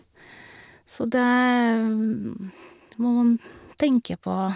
Så det det må man tenke på.